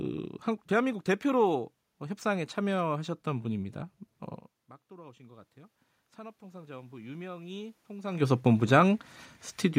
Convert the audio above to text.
그한 대한민국 대표로 협상에 참여하셨던 분입니다. 어, 막 돌아오신 것 같아요. 산업통상자원부 유명희 통상교섭본부장 스튜디오에